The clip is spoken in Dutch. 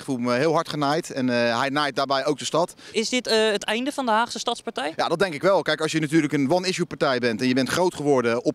voel ik me heel hard genaaid. En eh, hij naait daarbij ook de stad. Is dit eh, het einde van de Haagse Stadspartij? Ja, dat denk ik wel. Kijk, als je natuurlijk een one-issue partij bent en je bent groot geworden op